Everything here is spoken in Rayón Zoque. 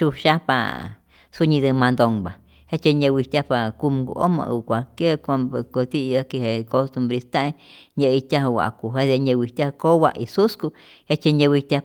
syusyajp sunyitä mantonhpa, jejtzye nyäwijtyajpa kumku'ojmä u cualquier kombä ka ti'yäjki costumbrista'i nyä'ijtyaju wa'ku jete nyäwijtyaju kowa y susku jejtzye nyäwijtyajpa